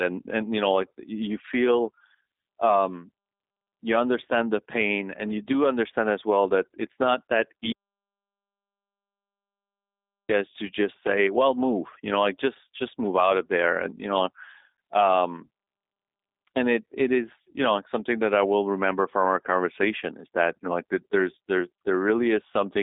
and and you know, like you feel, um, you understand the pain, and you do understand as well that it's not that as to just say, "Well, move," you know, like just just move out of there, and you know, um, and it it is you know something that I will remember from our conversation is that you know like the, there's there's there really is something